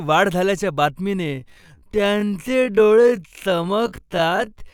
वाढ झाल्याच्या बातमीने त्यांचे डोळे चमकतात